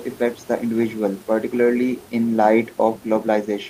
affects the individual, particularly in light of globalization.